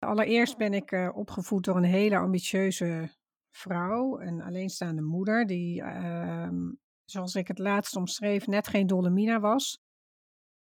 Allereerst ben ik eh, opgevoed door een hele ambitieuze vrouw, een alleenstaande moeder, die, ehm, zoals ik het laatst omschreef, net geen dollemina was,